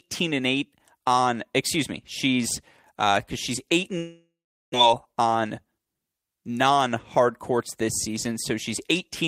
18 and 8 on, excuse me, she's because uh, she's eight and overall on non hard courts this season. So she's 18